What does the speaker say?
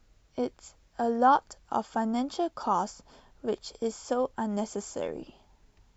it's A lot of financial cost which is so unnecessary